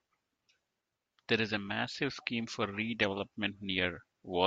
There is a massive scheme for redevelopment near